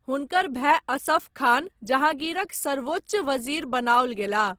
हुनकर भाय असफ खान जहाँगीरक सर्वोच्च वजीर बनाओल गेलाह।